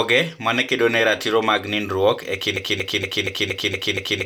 ma ne kedo ne ratiro mar nindruok e kind